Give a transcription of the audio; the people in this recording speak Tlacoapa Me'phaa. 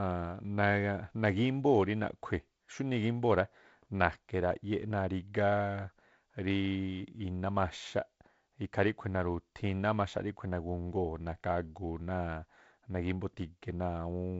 nagímbóo̱ rí naꞌkhui̱, xunii igímbóo̱ rá, na̱ke̱ rayéꞌ náa̱ rigá iná maxaꞌ, ikhaa riꞌkhui̱ naru̱thii̱n iná maxaꞌ ríꞌkhui̱ nagu̱ngoo̱ na̱kagu̱u̱ náa̱ nagímbo̱ti̱ge̱ náa̱